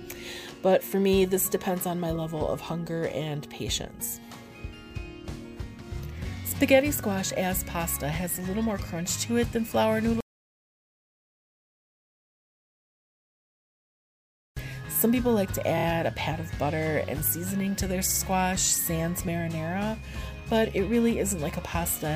But for me, this depends on my level of hunger and patience. Spaghetti squash as pasta has a little more crunch to it than flour noodles Some people like to add a pat of butter and seasoning to their squash, sans marinara, but it really isn't like a pasta